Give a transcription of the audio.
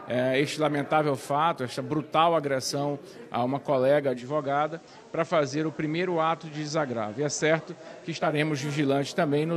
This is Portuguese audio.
é, este lamentável fato, esta brutal agressão a uma colega advogada, para fazer o primeiro ato de desagravo. E é certo que estaremos vigilantes também no